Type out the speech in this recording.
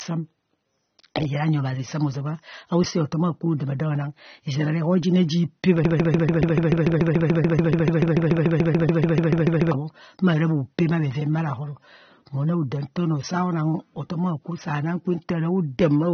sam. Egbee je re anyi obhazi sam ọ ozana anag hotom akwo hodamadamọ onang izen a reho jin ne ji be bho maa ra bho pema bheven bha rahoro. Manang dam nto anọọ sao nang hotom aakwo saa nang kwe nta ara dam